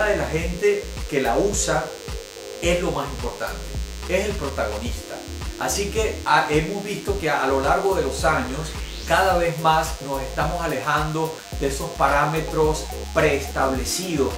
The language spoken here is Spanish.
de la gente que la usa es lo más importante es el protagonista. Así que ah, hemos visto que a, lo largo de los años cada vez más nos estamos alejando de esos parámetros preestablecidos